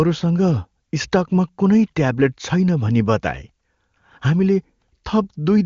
आफूहरूसँग स्टकमा कुनै ट्याब्लेट छैन भनी बताए। हामीले थप दुई